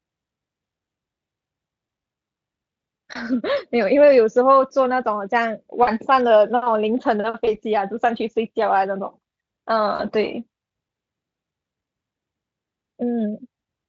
没有，因为有时候坐那种好像晚上的那种凌晨的飞机啊，就上去睡觉啊那种，嗯，对。嗯，